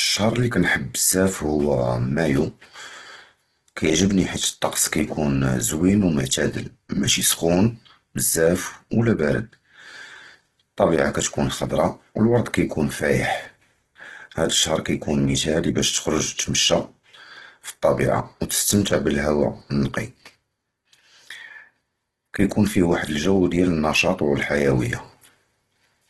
אֶל-שְׁהַר לִיּ כַּנְחַבּ בְּזַבַּא הִיָּא מַאי, כַּיַּעְגְּבּנִי כִּיַּאש אֶל-טַּקַּס כַּיֻּקוּן זְווִין וּמֻעְתָדַּל, מַאשִׁי סַחּוּן בְּזַבַּא וְלָא בָּרְדּ, אֶל-טַּבִּיעָה כַּתֻּקוּן חַ'דְרָא, וְאֶל-וָרְד כַּיֻּקוּן פַאִיח. הַדָּא אֶל-שְׁהַר כַּיֻּקוּן מֻתָּאַלִיּ בְּשַׁא תִּצְרְח תִּתְמַשָּׁי פִי-אֶל-טַּבִּיעָה וְתִסְתַמְתַע בְּאֶל-אוּוָא אֶל-נָּקִי. כַּיֻּקוּן פִיוּ וָחְד אֶל-גַּ'וּ דִיָּאל אֶל-נַּשַּׁاط וְאֶל-חַיּוּיָה.